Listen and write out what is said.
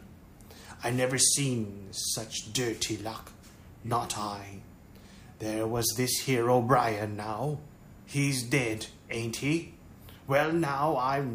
I never seen such dirty luck, not I. There was this here O'Brien now. He's dead, ain't he? Well, now I'm